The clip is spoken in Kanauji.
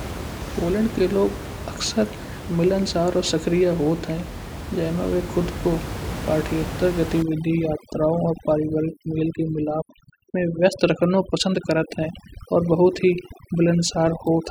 पोलैंड के लोग अक्सर मिलनसार और सक्रिय होत है। जैहिं मा वे खुद को पथयात्रा गतिविधियों यात्राओ और पारिवारिक मेल के मिलाप में व्यस्त रखनो पसंद करत है। और बहुत हे बिलानसार होत